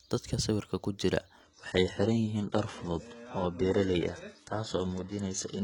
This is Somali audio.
Dadka sawirka ku jira waxay xiran yihiin dhar fudud oo beeraley ah, taasoo muujinaysa in